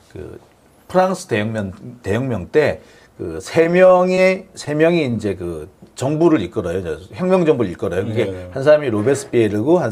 그 프랑스 대혁명 대혁명 때 그 세 명의 세 명이 이제 그 정부를 이끌어요. 혁명 정부를 이끌어요. 그게 네. 한 사람이 로베스피에르고 한